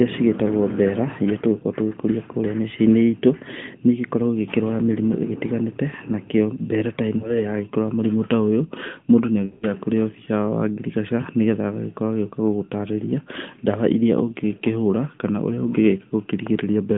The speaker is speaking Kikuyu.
irĩa cigĩtagwo mbera, irĩa tũgĩkoragwo tũgĩkũria kũrĩa mĩciĩ-inĩ itũ, nĩigĩkoragwo ikĩrwara mĩrimũ itiganĩte. Nakĩo mbera ta ĩno gagĩkorwo na mũrĩmũ ta ũyũ, mũndũ nĩagĩthiyaga kũrĩ abica wa ngiricaga na agagĩkorwi agĩũka gũgũtarĩria ndawa irĩa ũngingĩhũra kana ũria ũngĩgĩka kũrigĩrĩria mbera